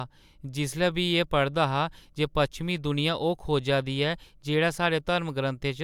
जिसलै बी में एह् पढ़दा हा जे पच्छमीं दुनिया ओह् खोजा दी ऐ जेह्ड़ा साढ़े धर्मग्रंथें च